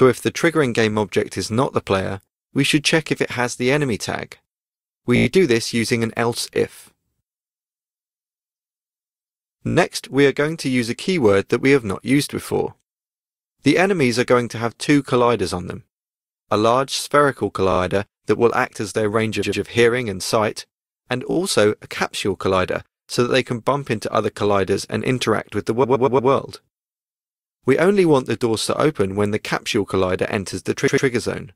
if the triggering game object is not the player, we should check if it has the enemy tag. We do this using an else if. Next, we are going to use a keyword that we have not used before. The enemies are going to have two colliders on them. A large spherical collider that will act as their range of hearing and sight, and also a capsule collider so that they can bump into other colliders and interact with the world. We only want the doors to open when the capsule collider enters the trigger zone.